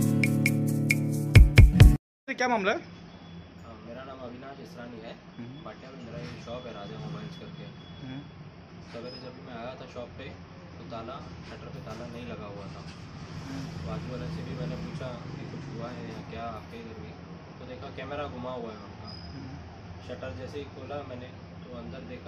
क्या मामला है हाँ, मेरा नाम अविनाश इसरानी है हम्म। पाटिया में मेरा एक शॉप है राजा मोबाइल्स करके हम्म। सवेरे जब मैं आया था शॉप पे तो ताला शटर पे ताला नहीं लगा हुआ था बाजू हम्म। तो वाले से भी मैंने पूछा कि कुछ हुआ है या क्या आपके इधर भी तो देखा कैमरा घुमा हुआ है उनका शटर जैसे ही खोला मैंने तो अंदर देखा